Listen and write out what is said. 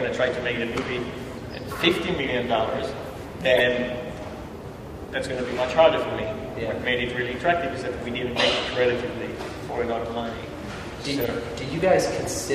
to try to make a movie at fifty million dollars, then that's going to be much harder for me. Yeah. What made it really attractive is that we didn't make it relatively for a lot of money. Did, so. did you guys